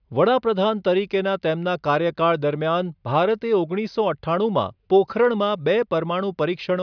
વડાપ્રધાન તરીકેના તેમના કાર્યકાળ દરમિયાન, ભારતે ઓગણીસસો અઠ્ઠાણુંમાં પોખરણમાં બે પરમાણુ પરીક્ષણો